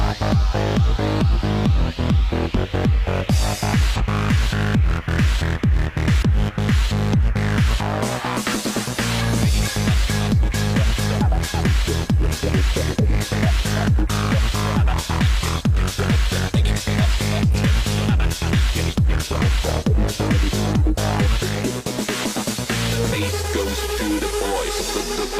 taste goes to the voice of the, the,